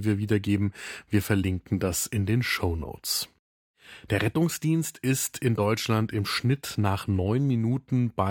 wir wiedergeben. Wir verlinken das in den Show Notes. Der Rettungsdienst ist in Deutschland im Schnitt nach neun Minuten